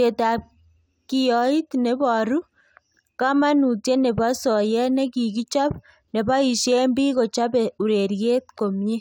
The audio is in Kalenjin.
tucheetab kiyooit neboruu kamanutyeet nebo soyeet nekikichop nebayisyeen biik kochape ureryeet komyee